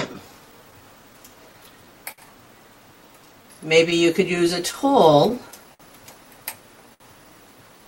Maybe you could use a tool.